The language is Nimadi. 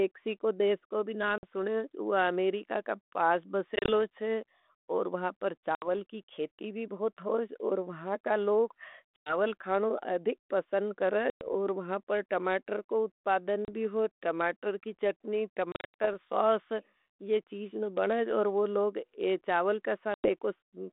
मेक्सिको देश को भी नाम सुने होगी, वो अमेरिका का पास बसेलो छे और वहाँ पर चावल की खेती भी बहुत होगी। और वहाँ का लोग चावल खानु अधिक पसंद करें। और वहाँ पर टमाटर को उत्पादन भी होगी। टमाटर की चटनी टमाटर सॉस ये चीज नू बने। और वो लोग ये चावल के साथ ईको